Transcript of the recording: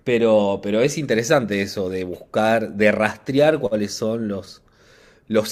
pero, pero es interesante eso de buscar, de rastrear cuáles son los, los